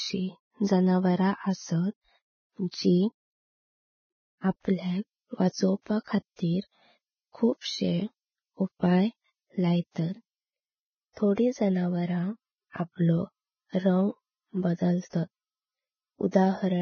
शि जनावर असत चि आपल्याक वाचोवपाक खातिर। खूबशे उपाय लायतात थोड़ी जनावर आपलो रंग बदलतात। उदाहरण